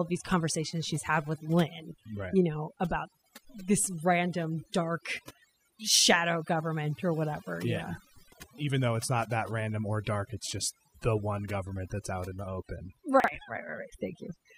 of these conversations she's had with Lynn, right. you know, about this random dark shadow government or whatever. Yeah. Even though it's not that random or dark, it's just the one government that's out in the open. Right, right, right, right. Thank you.